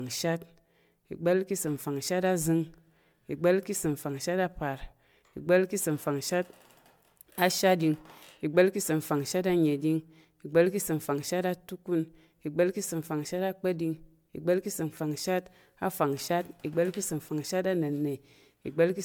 fangshat, ìgbá̱l ka̱ ìsəm fangshat azəng, ìgbá̱l ka̱ ìsəm fangshat apar, ìgbá̱l ka̱ ìsəm fangshat ashatɗing, ìgbá̱l ka̱ ìsəm fangshat anəɗing, ìgbá̱l ka̱ ìsəm fangshat atukun, ìgbá̱l ka̱ ìsəm fangshat akpa̱ɗing, ìgbá̱l ka̱ ìsəm fangshat afangshat, ìgbá̱l ka̱ ìsəm fangshat anənna̱, ìgbá̱l ka̱